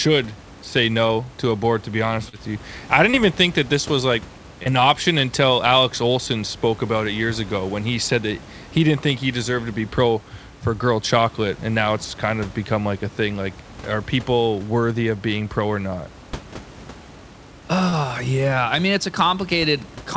should say no to a board. To be honest with you, I didn't even think that this was like an option until Alex Olson spoke about it years ago when he said that he didn't think he deserved to be pro for girl chocolate, and now it's kind of become like a thing. Like, are people worthy of being pro or not? Oh, yeah. I mean, it's a complicated